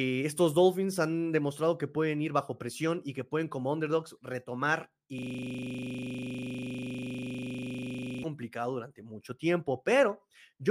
Eh, estos Dolphins han demostrado que pueden ir bajo presión y que pueden como underdogs retomar y complicado durante mucho tiempo, pero yo